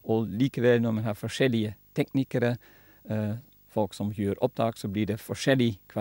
Og likevel når man har forskjellige teknikere, folk som gjør opptak, så blir det forskjellig